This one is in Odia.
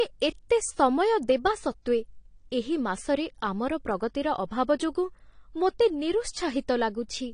ଏତେ ସମୟ ଦେବା ସତ୍ତ୍ୱେ ଏହି ମାସରେ ଆମର ପ୍ରଗତିର ଅଭାବ ଯୋଗୁଁ ମୋତେ ନିରୁତ୍ସାହିତ ଲାଗୁଛି।